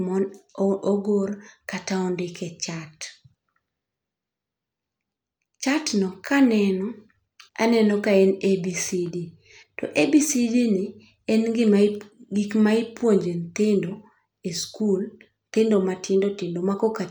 mogor kata ondik e chat. Chat no kaneno, aneno ka en a, b, c, d to a, b, c, d ni en gima gik ma ipuonjo nyithindo e skul nyithindo matindo tindo ma koka